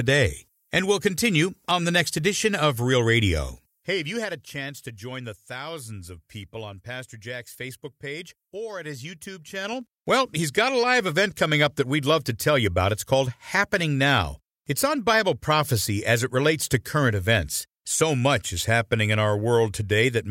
today. And we'll continue on the next edition of Real Radio. Hey, have you had a chance to join the thousands of people on Pastor Jack's Facebook page or at his YouTube channel, well, he's got a live event coming up that we'd love to tell you about. It's called Happening Now. It's on Bible prophecy as it relates to current events. So much is happening in our world today that